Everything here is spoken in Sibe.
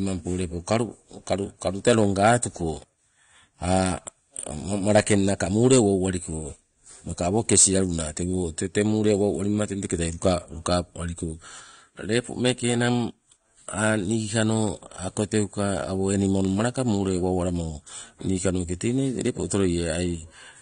alamo o kalu, kalu tee loonga atuko, malakeng naaka muule wau aliko maka awo kesialu naa tewo tee muule wau alima teng tekatai luka lukabaliko. Lepo meeke enang aa nikano auka teuka awo enimol malaka muule wau alamo, niikanoke tei nai lepo otoloie ai